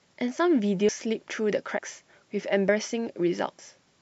and some videos slip through the cracks with embarrassing results